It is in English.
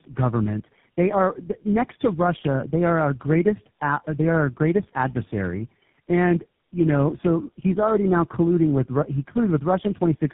government. They are next to Russia. They are our greatest. They are our greatest adversary, and you know, so he's already now colluding with. He colluded with Russia in 2016.